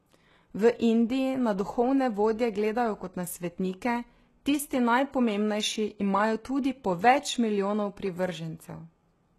V Indiji na duhovne vodje gledajo kot na svetnike, tisti najpomembnejši imajo tudi po več milijonov privržencev.